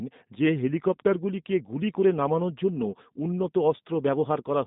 যে হেলিকপ্টারগুলিকে গুলি করে নামানোর জন্য উন্নত অস্ত্র ব্যবহার করা